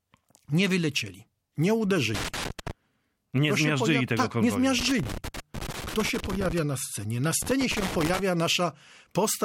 nie wylecieli, nie uderzyli. Nie Kto zmiażdżyli tego tak, nie zmiażdżyli. Kto się pojawia na scenie? Na scenie się pojawia nasza postać,